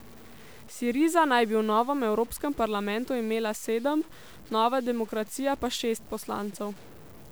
Siriza naj bi v novem evropskem parlamentu imela sedem, Nova demokracija pa šest poslancev.